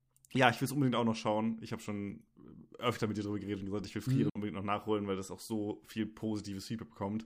ja, ich will es unbedingt auch noch schauen. Ich habe schon äh, öfter mit dir darüber geredet und gesagt, ich will Frieren unbedingt noch nachholen, weil das auch so viel positives Feedback bekommt.